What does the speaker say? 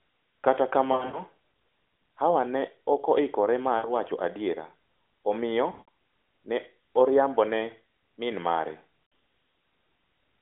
Kata kamano, Hawa ne ok oikore mar wacho adier, omiyo ne oriambo ne min mare.